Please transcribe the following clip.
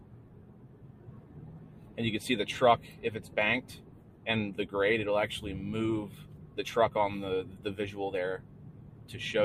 you can see the truck if it's banked and the grade it'll actually move the truck on the the visual there to show